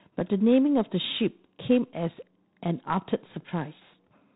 but the naming of the ship came as an utter surprise